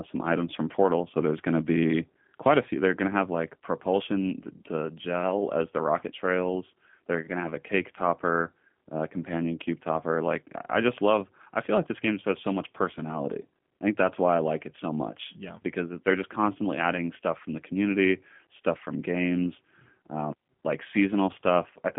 some items from Portal, so there's going to be quite a few. They're going to have like propulsion to gel as the rocket trails. They're going to have a cake topper, uh, companion cube topper. Like I just love. I feel like this game just has so much personality. I think that's why I like it so much. Yeah. Because they're just constantly adding stuff from the community, stuff from games, um, like seasonal stuff. I